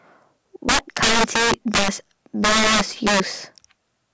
what currency does Belarus use